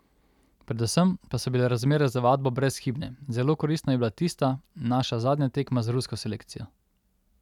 Predvsem pa so bile razmere za vadbo brezhibne, zelo koristna je bila tista naša zadnja tekma z rusko selekcijo.